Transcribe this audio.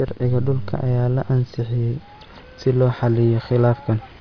Sharciga dhulka ayaa la ansixiyay si loo xalliyo khilaafkan.